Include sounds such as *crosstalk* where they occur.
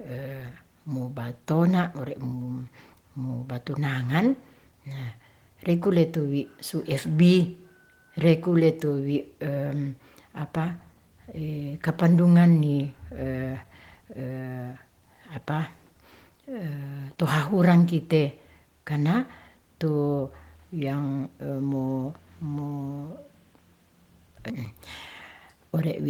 *hesitation* mo ba tona ore' mo batunagan rekule tu wi' su fb, rekule tu *hesitation* kapandungan ni *hesitation* tohahurang kite karna to *hesitation* ore' we